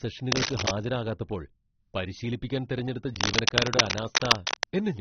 സെഷനുകൾക്ക് ഹാജരാകാത്തപ്പോൾ പരിശീലിപ്പിക്കാൻ തിരഞ്ഞെടുത്ത ജീവനക്കാരുടെ അനാസ്ഥ എന്നെ